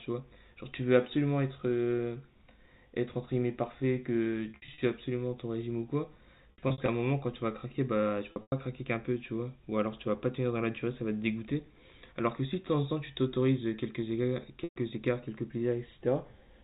tu vois. Genre, tu veux absolument être euh, être entre guillemets parfait, que tu suis absolument ton régime ou quoi, je pense qu'à un moment, quand tu vas craquer, bah, tu vas pas craquer qu'un peu, tu vois. Ou alors tu vas pas tenir dans la durée, ça va te dégoûter. Alors que si de temps en temps tu t'autorises quelques écarts, quelques écarts, quelques plaisirs, etc.,